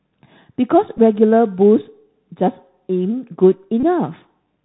because regular booze just ain't good enough